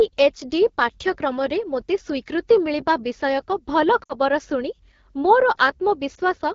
PhD. ପାଠ୍ୟକ୍ରମରେ ମୋତେ ସ୍ୱୀକୃତି ମିଳିବା ବିଷୟକ ଭଲ ଖବର ଶୁଣି ମୋର ଆତ୍ମ ବିଶ୍ୱାସ